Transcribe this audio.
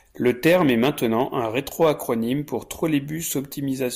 Le terme est maintenant un rétroacronyme pour trolleybus optimisation